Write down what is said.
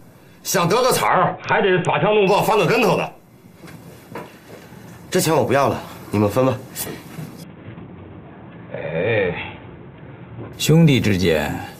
想得个彩儿还得耍枪弄棒翻个跟头呢。这钱我不要了，你们分吧。哎，兄弟之间，